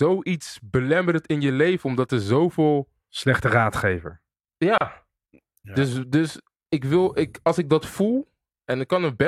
zoiets belemmerend in je leven, omdat er zoveel. Slechte raadgever. Ja. Dus, dus ik wil, ik, als ik dat voel, en ik kan een